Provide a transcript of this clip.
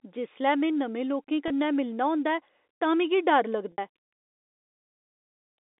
जिसलै में नमें लोकें कन्नै मिलना होंदा ऐ तां मिगी डर लगदा ऐ।